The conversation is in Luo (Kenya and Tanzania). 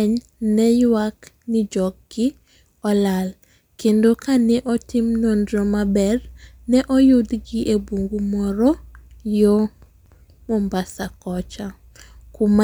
ne ywak ni jog gi olal. Kendo ka ne otim nonro maber ne oyud gi e bungu moro yo mombasa kocha. Kuma